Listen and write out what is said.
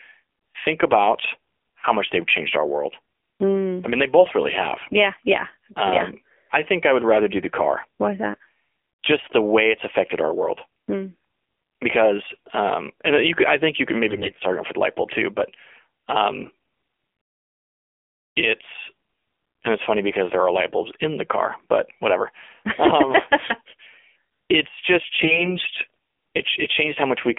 think about how much they've changed our world. Mm. I mean, they both really have. Yeah, yeah, um, yeah. I think I would rather do the car. Why is that? Just the way it's affected our world. Mm. Because, um, and you could, I think you could maybe make this argument for the light bulb too, but um, it's, and it's funny because there are light bulbs in the car, but whatever. Um, it's just changed. It, it changed how much we